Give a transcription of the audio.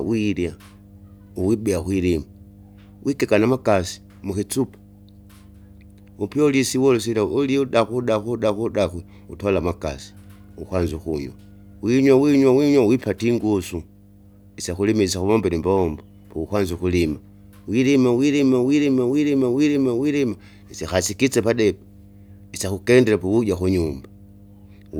wiraya. Uwibea kwilima, wikeka namakasi, mukisupa, mupyolie isiwolo sila ulye udakwe udakwe udakwe udakwe, utola amakasi, ukanza ukunywa, winywa winywa winywa wipate ingusu, isyakulimila isyakuvombela imbombo pukuwanza ukulima, wilime wilime wilime wilime wiilima wilima, isyakasikise padebe, isyakukendela pouvuja kunyumba,